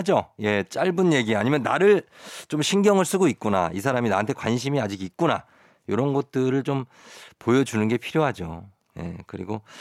하죠. 예, 짧은 얘기 아니면 나를 좀 신경을 쓰고 있구나. 이 사람이 나한테 관심이 아직 있구나. 이런 것들을 좀 보여주는 게 필요하죠. 예, 그리고